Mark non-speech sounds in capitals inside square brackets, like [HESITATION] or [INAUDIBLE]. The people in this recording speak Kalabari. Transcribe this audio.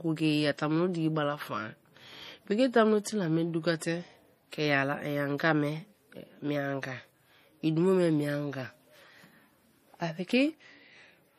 go-go-e a tamuno diki balafa piki tamuno etela me duka te ke i [HESITATION] anga me mie anga, i dumo me mie anga, a piki